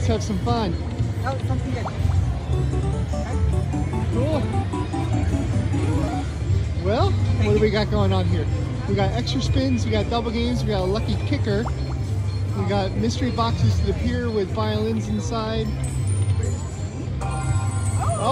have some fun. Oh, something good. Cool. Well, Thank what do we got going on here? We got extra spins, we got double games, we got a lucky kicker. We got mystery boxes to the pier with violins inside.